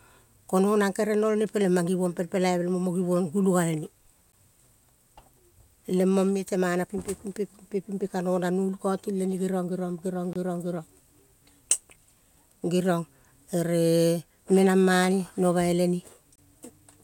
ko nonang kere nolne peleng mang givong pel polai vel mo mogivong gulo galne lemmong mete mana ping pe, pin pe, pin pe, pin pe, ka nonang no lukauting lene geriong, geriong, geriong, geriong, geriong, ere menang mane noh bai lene,